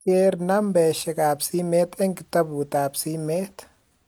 ker nambeshek ab simet eng kitabut ab simet